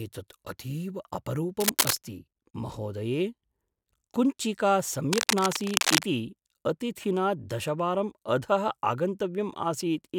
एतत् अतीव अपरूपम् अस्ति, महोदये। कुञ्चिका सम्यक् नासीत् इति अतिथिना दशवारम् अधः आगन्तव्यम् आसीत्